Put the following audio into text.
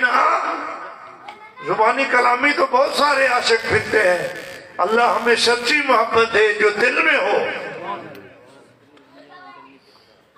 ना जुबानी कलामी तो बहुत सारे आशिक फिरते हैं अल्लाह हमें सच्ची मोहब्बत दे जो दिल में हो